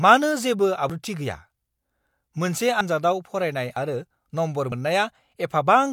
मानो जेबो आब्रुथि गैया! मोनसे आनजादआव फरायनाय आरो नम्बर मोननाया एफाबां